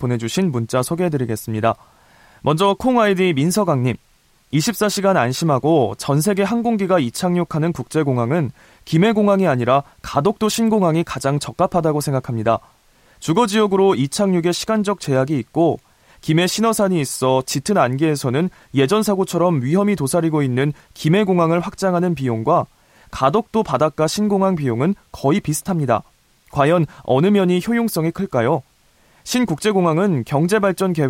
보내주신 문자 소개해드리겠습니다. 먼저 콩아이디 민서강님, 24시간 안심하고 전 세계 항공기가 이착륙하는 국제공항은 김해공항이 아니라 가덕도 신공항이 가장 적합하다고 생각합니다. 주거지역으로 이착륙에 시간적 제약이 있고 김해 신어산이 있어 짙은 안개에서는 예전 사고처럼 위험이 도사리고 있는 김해공항을 확장하는 비용과 가덕도 바닷가 신공항 비용은 거의 비슷합니다. 과연 어느 면이 효용성이 클까요? 신국제공항은 경제발전